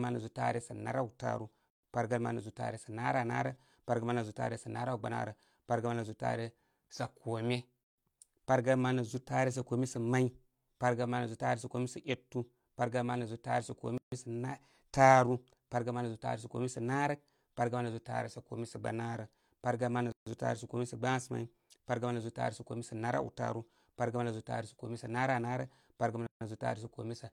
mal nə zūū sa naraw taaru, pargəl mal nə' zūū taare sa naraw naarək pargəl nə zūū taare sa naraw gbanaarə, pargəl mal nə' zūū taare sakome. Pargəl mal nə' zūū taare sa kome sa may, pargəl mal nə zūū taare so kome sa etu, pargəl mal nə zūū taare sa kome sa nga taaru pargəl mal ni zūū taare sa naarək, pargəl mal nə' zūū taare sa kome sa gbanaarə, pargəl mal nə' zūū taare sa kome s agbasamay, pargəl mal nə' zūū taare sa kome sa narawtaaru pargəl mal nazūū taare sa kome sa naraw naarək, pargəl mal nə zūubbar taare sa kome sa